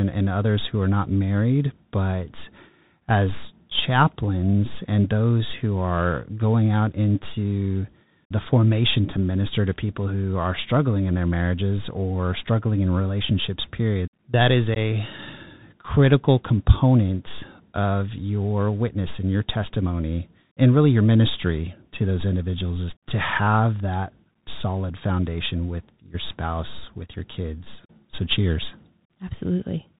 and, and others who are not married. But as chaplains and those who are going out into the formation to minister to people who are struggling in their marriages or struggling in relationships, period, that is a critical component of your witness and your testimony and really your ministry to those individuals is to have that solid foundation with your spouse, with your kids. So, cheers. Absolutely.